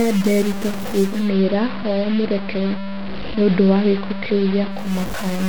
ya derita kuga nĩĩrahoya mũrekera nĩ ũndũwa gĩko kĩu gĩa kũmakania.